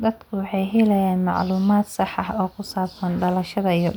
Dadku waxay helayaan macluumaad sax ah oo ku saabsan dhalashada iyo